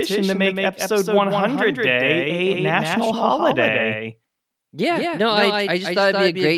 petition to make episode 100 day a national holiday. Yeah, no, I I just thought it'd be a